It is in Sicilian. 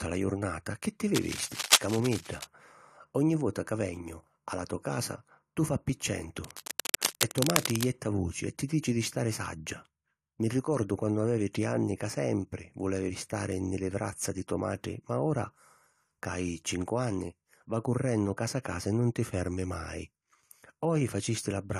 la jurnata, chi ti vivisti camumidda? Ogni vota ca vegnu a la to casa tu fai pi centu, e to matri jetta vuci e ti dici di stari saggia. Mi ricordu quannu avevi tri anni ca sempri vulevi stari nni li vrazza di to matri ma ora, ca hai cincu anni, va' currennu casa casa e nun ti fermi mai. Oji facisti la brava